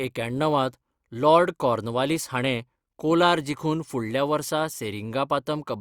एक्याण्णव त Lord Cornwallis हाणें कोलार जिखून फुडल्या वर्सा सेरिंगापातम